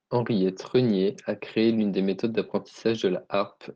Henriette Renié a créé l'une des méthodes d'apprentissage de la harpe